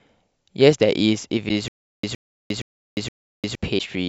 yes there is if it's pastries